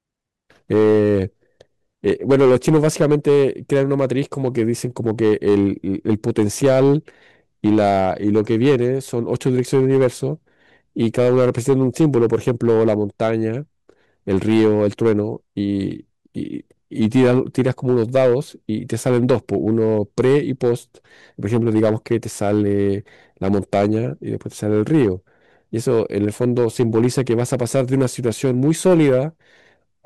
Eh, eh, bueno, los chinos básicamente crean una matriz como que dicen como que el, el el potencial y, la, y lo que viene son ocho direcciones del universo y cada una representa un símbolo, por ejemplo, la montaña, el río, el trueno, y, y, y tiras, tiras como unos dados y te salen dos, po, uno pre y post. Por ejemplo, digamos que te sale la montaña y después te sale el río. Y eso en el fondo simboliza que vas a pasar de una situación muy sólida